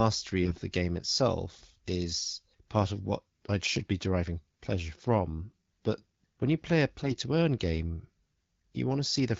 mastery of the game itself is part of what I should be deriving pleasure from. But when you play a play to earn game, you want to see the